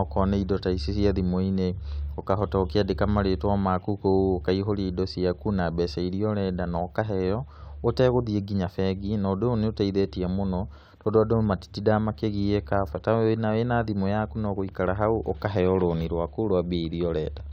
okorwo nĩ indo ta ici ciĩ thimũ-inĩ, ũkahota ũkĩandĩka marĩtwa maku ũkaihũria indo ciaku, na mbeca iria ũrenda na ũkaheo ũtegũtiĩ nginya bengi, na ũndũ ũyũ nĩ ũteithĩtie mũno tondũ andũ matitindaga makĩgiĩka bata wĩna thimũ yaku no gũikara hau ũkaheo rũni rwaku rwa mbia iria ũrenda.